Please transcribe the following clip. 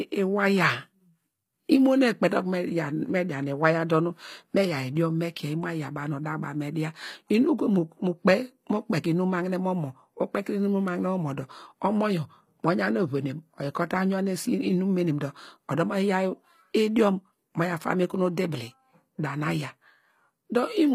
okunu me dian iwaya dor nu me iyaw idiom me kie imo aya baw nu imo da- a baw me dia inum nu ugo mu kpe ke inum magne, ukpeke inum magne mu omo dor omo dor omo yor mo yan evonem oyi ka mo ta yan esi inum menem dor odor mo yi yaw idiom mo ya faa mu ekun dibli da nu aya dor imo